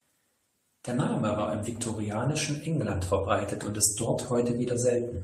Der Name war im viktorianischen England verbreitet und ist dort heute wieder selten.